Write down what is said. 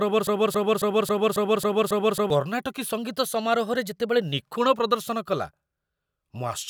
କର୍ଣ୍ଣାଟକୀ ସଙ୍ଗୀତ ସମାରୋହରେ ଯେତେବେଳେ ନିଖୁଣ ପ୍ରଦର୍ଶନ କଲା, ମୁଁ